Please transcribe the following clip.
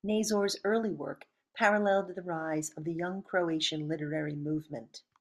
Nazor's early work paralleled the rise of the Young Croatian literary movement.